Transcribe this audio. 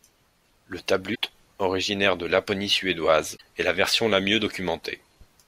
Le Tablut, originaire de Laponie suédoise, est la version la mieux documentée.